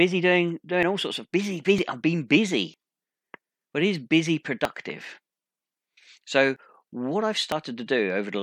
busy doing doing all sorts of busy, busy. I've been busy. But is busy productive? So what I've started to do over the